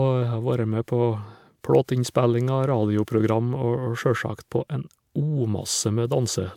jeg har vorre med på plateinnspellinger, radioprogram, og og sjølsagt på en umasse med